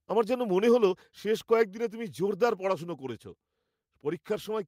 আমার যেন মনে হল শেষ কয়েকদিনে তুমি জোরদার পড়াশোনা করছো। পরীক্ষার সময়